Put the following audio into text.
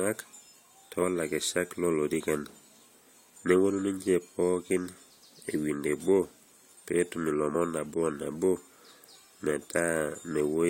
toolakeshak loolorikan neponu ninche pookin ewuei nebo aaning' ilomon nabo o nabo metaa mepuoi